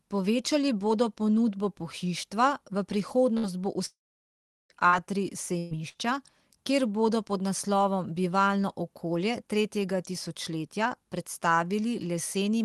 Povečali bodo ponudbo pohištva, v prihodnost bo atrij sejmišča, kjer bodo pod naslovom Bivalno okolje tretjega tisočletja predstavili leseni